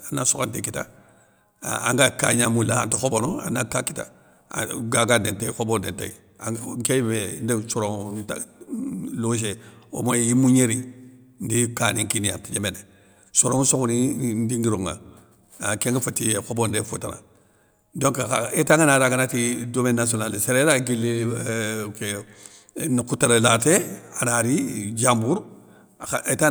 ana ssokhan nté kita, an anga ka gna moula ante khobono, ana ka kita, gagandé ntéy, khobondé ntéy, angue nké yimé, ndaga soro nta logé, omoyé yimou gnéri, ndi kani nkiniya ante gnéméné, soronŋe sokhoni i ndiguironŋa, an kén nga féti khobondé fotana donc kha état ngana ri aganati, domaine national, séré lay guili euuhh ké nokhou téré laté. a nari diambour, kha état